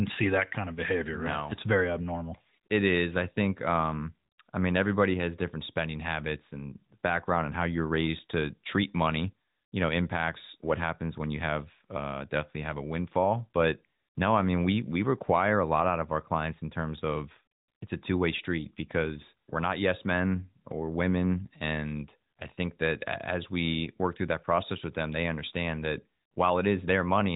see that kind of behavior. Right? No, it's very abnormal. It is. I think. um I mean, everybody has different spending habits, and background and how you're raised to treat money, you know, impacts what happens when you have uh, definitely have a windfall. But no, I mean, we we require a lot out of our clients in terms of it's a two way street because we're not yes men or women, and I think that as we work through that process with them, they understand that while it is their money,